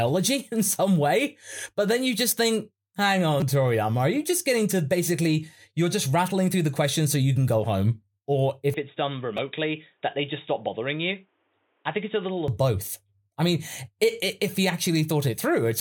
biology in some way. But then you just think, hang on, Toriyama, are you just getting to basically, you're just rattling through the questions so you can go home? Or if it's done remotely, that they just stop bothering you? I think it's a little of both. I mean, it, it, if he actually thought it through, it's